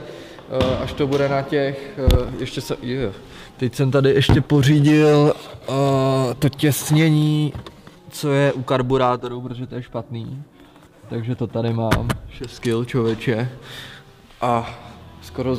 až to bude na těch, uh, ještě se, je, teď jsem tady ještě pořídil uh, to těsnění co je u karburátoru, protože to je špatný. Takže to tady mám, 6 skill čověče. A skoro